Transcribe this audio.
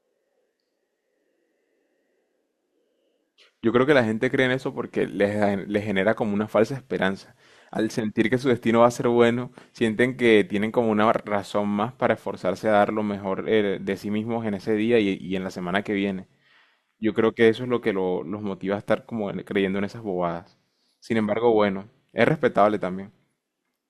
Yo creo que la gente cree en eso porque les, gen- les genera como una falsa esperanza. Al sentir que su destino va a ser bueno, sienten que tienen como una razón más para esforzarse a dar lo mejor eh, de sí mismos en ese día y, y en la semana que viene. Yo creo que eso es lo que lo- los motiva a estar como en- creyendo en esas bobadas. Sin embargo, bueno, es respetable también.